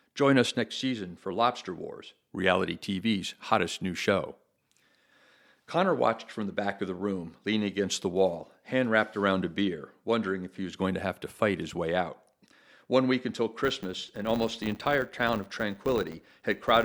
Join us next season for Lobster Wars, reality TV's hottest new show. Connor watched from the back of the room, leaning against the wall, hand wrapped around a beer, wondering if he was going to have to fight his way out. One week until Christmas, and almost the entire town of Tranquility had crowded